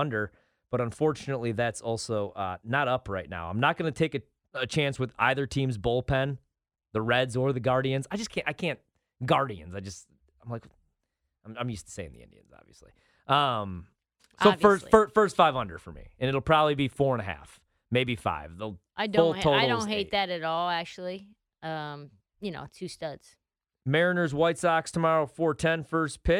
under, but unfortunately, that's also uh, not up right now. I'm not going to take a, a chance with either team's bullpen, the Reds or the Guardians. I just can't. I can't. Guardians. I just. I'm like. I'm, I'm used to saying the Indians, obviously. Um, so Obviously. first, first, first five under for me, and it'll probably be four and a half maybe five. The I don't ha- I don't hate eight. that at all. Actually, um, you know, two studs. Mariners White Sox tomorrow 4:10 first